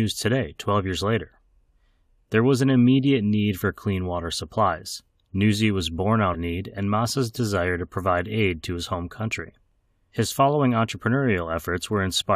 news today, 12 years later. There was an immediate need for clean water supplies. NuZee was born out need and Masa's desire to provide aid to his home country. His following entrepreneurial efforts were inspired